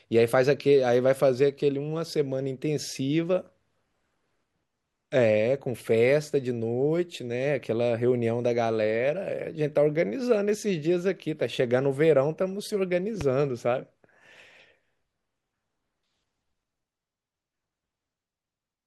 E aí faz aquele, aí vai fazer aquele uma semana intensiva, é, com festa de noite, né? Aquela reunião da galera. É, A gente tá organizando esses dias aqui, tá chegando o verão, estamos se organizando, sabe?